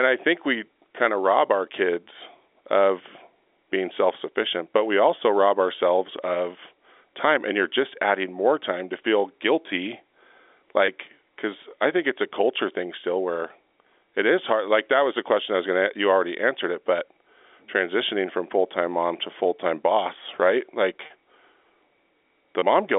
I think we kind of rob our kids of being self sufficient, but we also rob ourselves of time. And you're just adding more time to feel guilty. Like, because I think it's a culture thing still where it is hard. Like, that was the question I was going to, you already answered it, but transitioning from full time mom to full time boss, right? Like, the mom guilt